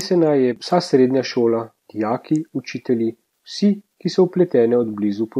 je vsa srednja šola, dijaki, učitelji, vsi, ki so vpletene od blizu